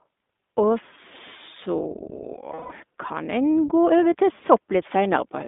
Og så kan en gå over til sopp litt senere på